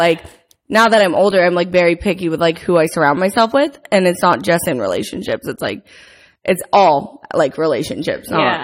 Like now that I'm older, I'm like very picky with like who I surround myself with, and it's not just in relationships. It's like it's all like relationships, not yeah.